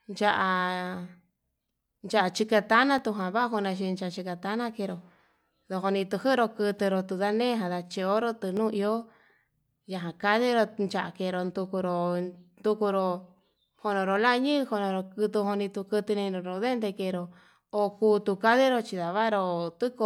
ya'a ya'á chikatana tuu nanjuna kuyan cheka ndna kenro ndojoni tekenro ndukutu tuu ndanejan nachioro tunuu iho yakandero yankero, tukuro tukuro jonro lia nii jonrolo kutu oni kutu ñenro no ndente kenro okuu tuu kandero chindava'a nró nikotu